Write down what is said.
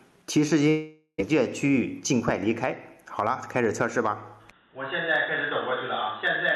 提示音戒区域，尽快离开。好了，开始测试吧。我现在开始走过去了啊，现在。